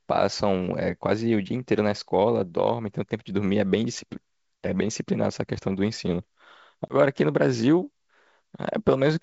passam é, quase o dia inteiro na escola, dormem, tem o tempo de dormir, é bem, discipli- é bem disciplinado essa questão do ensino. Agora, aqui no Brasil, é, pelo menos o que